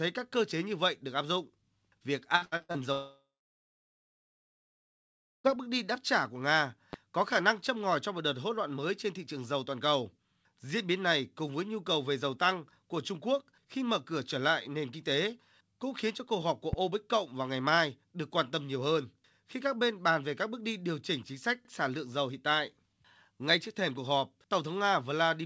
thấy các cơ chế như vậy được áp dụng. Việc áp giá trần dầu các bước đi đáp trả của Nga có khả năng châm ngòi cho một đợt hỗn loạn mới trên thị trường dầu toàn cầu. Diễn biến này cùng với nhu cầu về dầu tăng của Trung Quốc khi mở cửa trở lại nền kinh tế cũng khiến cho cuộc họp của OPEC cộng vào ngày mai được quan tâm nhiều hơn khi các bên bàn về các bước đi điều chỉnh chính sách sản lượng dầu hiện tại. Ngay trước thềm cuộc họp, Tổng thống Nga Vladimir